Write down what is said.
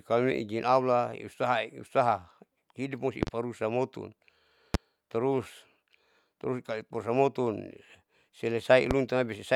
kalome ijin allah usaha em usaha hidupmusti parusak motun tru turukalo ikosamotun selesi iluntabis